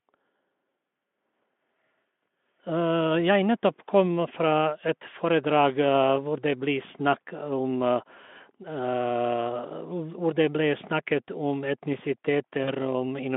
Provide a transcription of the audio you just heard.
Jeg nettopp kom fra et foredrag hvor det blir snakk om ov hvor det ble snakket om etnisiteter, om